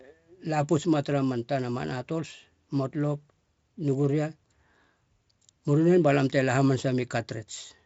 la pouts ma tara man tana man atols, motlok, nuguria, murunen balam te la hamanasa mi katrets.